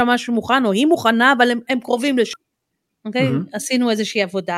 ממש מוכן, או היא מוכנה, אבל הם, הם קרובים לשם. אוקיי? Okay? Mm-hmm. עשינו איזושהי עבודה.